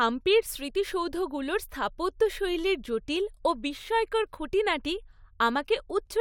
হাম্পির স্মৃতিসৌধগুলোর স্থাপত্যশৈলীর জটিল ও বিস্ময়কর খুঁটিনাটি আমাকে